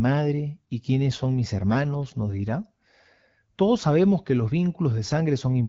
madre y quiénes son mis hermanos? nos dirá. Todos sabemos que los vínculos de sangre son